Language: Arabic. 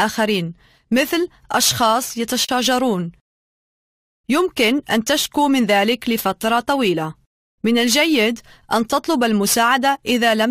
للآخرين مثل أشخاص يتشاجرون يمكن أن تشكو من ذلك لفترة طويلة من الجيد أن تطلب المساعدة إذا لم